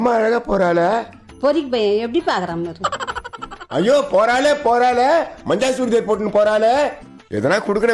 அழகா போறாள பொறிக்கு பையன் எப்படி பாக்குறான் ஐயோ போறாளே போறாளே மஞ்சா சுடிதார் போட்டுன்னு போறாளே எதனா குடுக்கணுமே